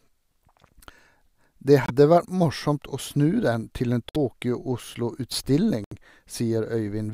Det hadde vært morsomt å snu den til en "Tokyo-Oslo-utstilling", sier Øyvind